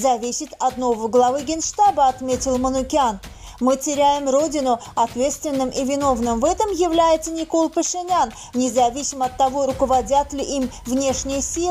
зависит от нового главы Генштаба, отметил Манукян. Мы теряем Родину. Ответственным и виновным в этом является Никол Пашинян, независимо от того, руководят ли им внешние силы